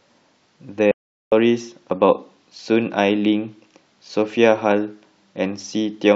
there stories about Soon Ai Ling Sophia Hull and See Tiong